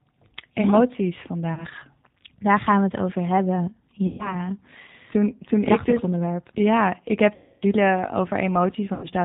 Emoties vandaag. Daar gaan we het over hebben. Ja. Toen, toen Prachtig ik dus- onderwerp. Ja, ik heb module over emoties, want staat,